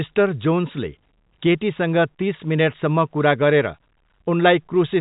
mister जोन्सले केटीसँग तिस मिनेटसम्म कुरा गरेर उनलाई क्रुसिफिक्स